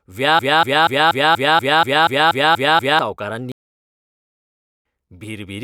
व्याज सावकारांनी! भिरभिरी